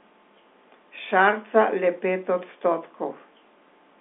Šarca le pet odstotkov.